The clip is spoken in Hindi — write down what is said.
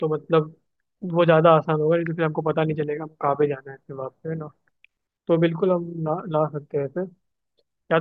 तो मतलब वो ज़्यादा आसान होगा नहीं तो फिर हमको पता नहीं चलेगा हमको कहाँ पे जाना है अपने वहाँ पे है ना तो बिल्कुल हम ला ला सकते हैं ऐसे या